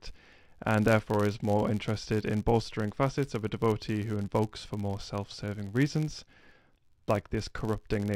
and therefore is more interested in bolstering facets of a devotee who invokes for more self serving reasons, like this corrupting